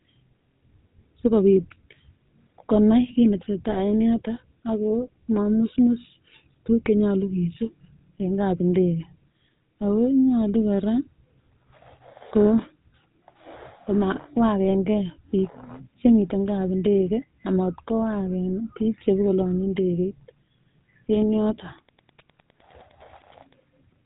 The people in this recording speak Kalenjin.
sikobit konai kit netesetai en yoton akomamusmus tuguk chenyolu kesub en kabindege akonyalu koraa komawagen gei bitch chemii kabindege amatkowaken bik chebo kolanye ndekeit en yoton